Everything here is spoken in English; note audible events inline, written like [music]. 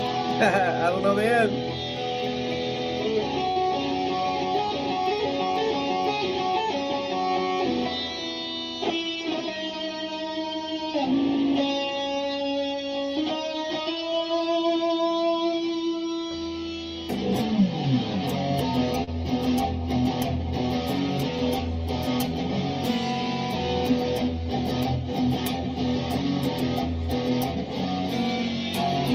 [laughs] I don't know, man.